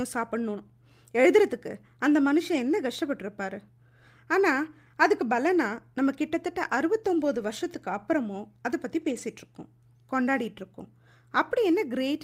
சாப்பிட்ணும் எழுதுறதுக்கு அந்த மனுஷன் என்ன கஷ்டப்பட்டிருப்பாரு ஆனால் அதுக்கு பலனாக நம்ம கிட்டத்தட்ட அறுபத்தொம்போது வருஷத்துக்கு அப்புறமும் அதை பற்றி பேசிகிட்ருக்கோம் கொண்டாடிட்டுருக்கோம் அப்படி என்ன கிரேட்